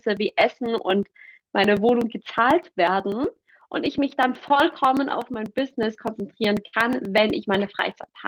wie Essen und meine Wohnung gezahlt werden. Und ich mich dann vollkommen auf mein Business konzentrieren kann, wenn ich meine Freizeit habe.